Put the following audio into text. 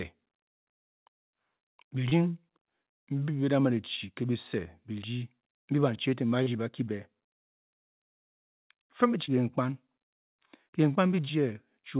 birding mbi bi da maan echi kiese. mbi banchi eten ba-rdi ba-kie bě bi fuan e-chi kenkpan. benkpan bi jie